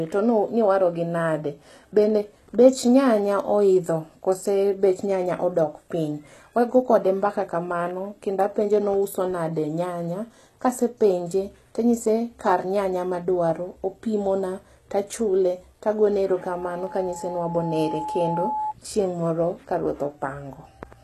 toni warogi nade, bende bech nyanya ohidho koso bech nyanya odok piny. Wago kode mbaka kamano kendo apenje ni ouso nade nyanya kasepenje tanyise kar nyanya madwaro, opimona, tachule tagone erokamano kanyise ni wabo nere kendo chieng moro ka ruoth opango